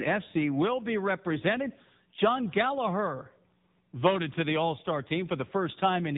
FC will be represented. Jon Gallagher voted to the All-Star team for the first time in